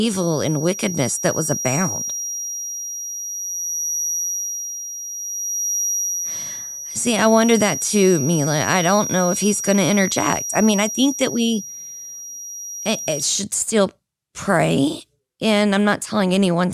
evil and wickedness that was abound See, I wonder that too, Mila. I don't know if he's going to interject. I mean, I think that we it, it should still pray, and I'm not telling anyone